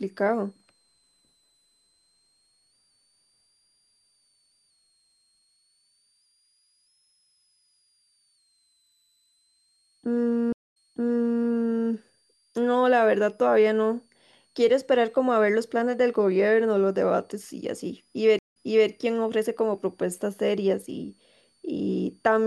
complicado. Mm, no, la verdad todavía no. Quiero esperar como a ver los planes del gobierno, los debates y así, y ver quién ofrece como propuestas serias y, y también